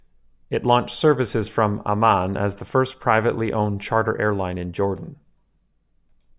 It launched services from Amman as the first privately owned charter airline in Jordan.